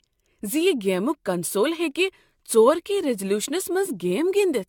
ز یہ gaming console ہیٚکہ ژور کے ریزولیوشنس منٛز گیم گندتھ